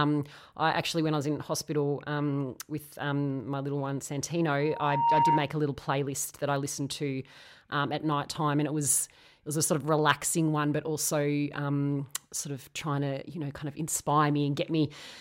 um, I actually, when I was in hospital um, with um, my little one Santino, I, I, did make a little playlist that I listened to um, at night time, and it was it was a sort of relaxing one, but also um, sort of trying to you know kind of inspire me and get me